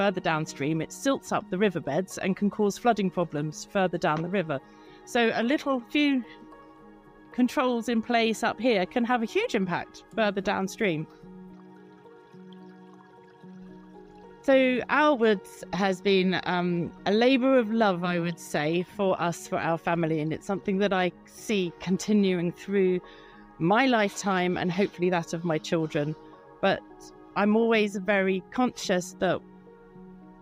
further downstream, it silts up the riverbeds and can cause flooding problems further down the river. So, a little few controls in place up here can have a huge impact further downstream. So, woods has been um, a labour of love, I would say, for us, for our family, and it's something that I see continuing through my lifetime and hopefully that of my children. But I'm always very conscious that